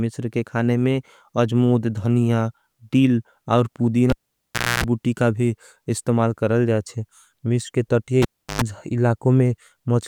मिस्र के खाने में अजमोद, धनिया, दील। और पूदीना बुति का भी इस्तेमाल करल जाएच्छे। मिस्र के तट्ये इलाकों में